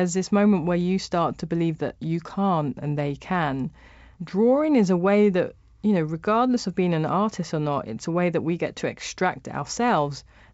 this moment where you start to believe that you can't and they can drawing is a way that you know regardless of being an artist or not it's a way that we get to extract ourselves